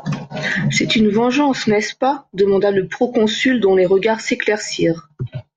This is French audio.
C'est une vengeance, n'est-ce pas ? demanda le proconsul dont les regards s'éclaircirent.